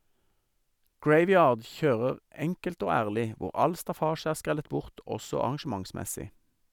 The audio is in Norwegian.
Graveyard kjører enkelt og ærlig, hvor all staffasje er skrellet bort også arrangementsmessig.